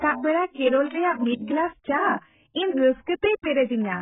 ᱵᱮᱲᱟ ᱠᱮᱨᱚᱞ ᱨᱮᱭᱟᱜ ᱢᱤᱫ ᱜᱮᱞᱟᱥ ᱪᱟ ᱤᱧ ᱨᱟᱹᱥᱠᱟᱛᱮᱭ ᱯᱮᱨᱮᱡᱤᱧᱟ ᱾